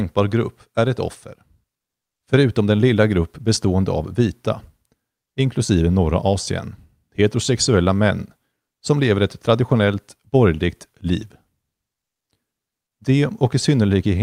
tänkbar grupp är ett offer, förutom den lilla grupp bestående av vita, inklusive norra Asien, heterosexuella män som lever ett traditionellt borgerligt liv. De och i synnerlighet